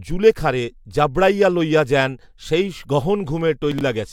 জুলেখারে জাবড়াইয়া লইয়া য্যান সেয় গহন ঘুমে ঢইল্লা গেছে